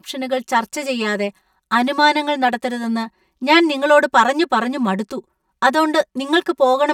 ഓപ്ഷനുകൾ ചർച്ച ചെയ്യാതെ അനുമാനങ്ങൾ നടത്തരുതെന്ന് ഞാൻ നിങ്ങളോട് പറഞ്ഞു പറഞ്ഞു മടുത്തു, അതോണ്ട് നിങ്ങൾക്ക് പോകണമെങ്കിൽ